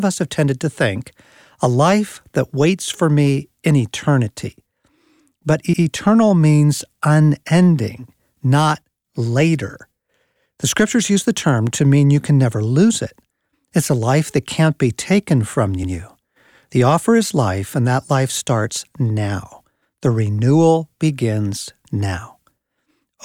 us have tended to think, a life that waits for me in eternity. But eternal means unending, not later. The scriptures use the term to mean you can never lose it. It's a life that can't be taken from you. The offer is life, and that life starts now. The renewal begins now.